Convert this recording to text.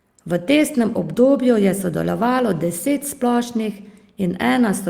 V testnem obdobju je sodelovalo deset splošnih in ena